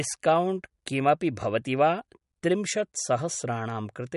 discount किमपि भवति वा त्रिंशत् सहस्राणां कृते